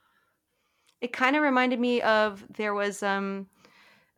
It kind of reminded me of there was um